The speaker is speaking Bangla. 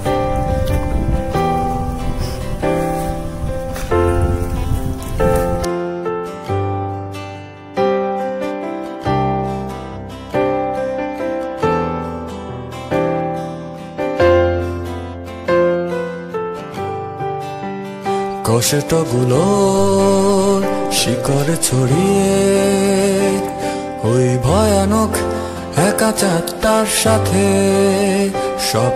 কষ্টগুলো শিকড় ছড়িয়ে ওই ভয়ানক একা চারটার সাথে